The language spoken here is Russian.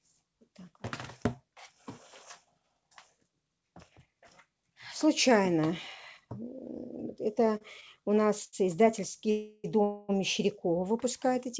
Вот так вот. Случайно это у нас издательский дом Мещерякова выпускает эти